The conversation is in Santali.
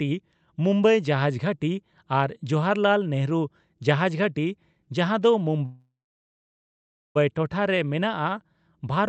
ᱜᱷᱟᱹᱴᱤᱴᱤ, ᱢᱩᱢᱵᱟᱭ ᱡᱟᱦᱟᱡᱽ ᱜᱷᱟᱹᱴᱤ ᱟᱨ ᱡᱚᱣᱟᱦᱚᱨᱞᱟᱞ ᱱᱮᱦᱨᱩ ᱡᱟᱦᱟᱡᱽ ᱜᱷᱟᱹᱴᱤ, ᱡᱟᱸᱦᱟ ᱫᱚ ᱢᱩᱢᱵᱟᱭ ᱴᱚᱴᱷᱟ ᱨᱮ ᱢᱮᱱᱟᱜ ᱟ, ᱵᱷᱟᱨᱚᱛ